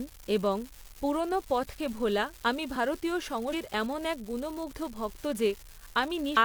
এবং পুরোনো পথকে ভোলা আমি ভারতীয় সংস্কৃতির এমন এক গুণমুগ্ধ ভক্ত যে আমি